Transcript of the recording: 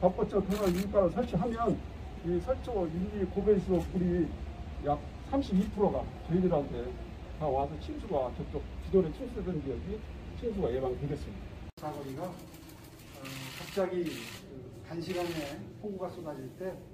값버쳐 도나 유가를 설치하면 이 설치고 인기 고배수 우리 약 32%가 저희들한테 다 와서 침수가 저쪽 기존에 침수된 지역이 침수가 예방되겠습니다. 사거리가 어, 갑자기 단시간에 폭우가 쏟아질 때